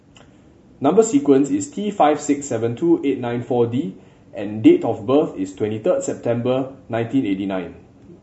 number sequence is T five six seven two eight nine four D and date of birth is twenty third September nineteen eighty nine